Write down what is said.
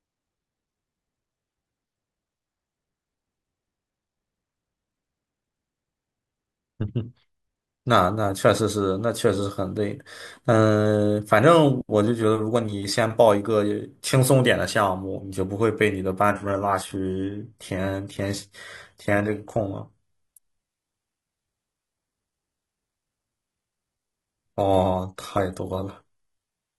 那那确实是，那确实是很累。嗯，反正我就觉得，如果你先报一个轻松点的项目，你就不会被你的班主任拉去填填填这个空了。哦，太多了。